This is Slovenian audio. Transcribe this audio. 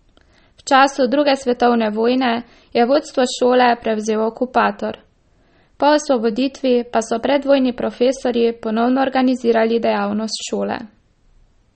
V času druge svetovne vojne je vodstvo šole prevzel okupator, po osvoboditvi pa so predvojni profesorji ponovno organizirali dejavnost šole.